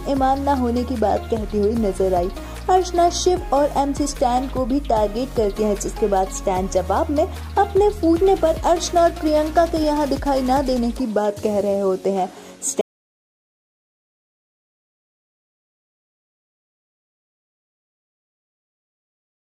ईमान न होने की बात कहती हुई नजर आई अर्चना शिव और एमसी स्टैन को भी टारगेट करती है जिसके बाद स्टैन जवाब में अपने फूटने पर अर्चना और प्रियंका के यहाँ दिखाई न देने की बात कह रहे होते हैं स्टैन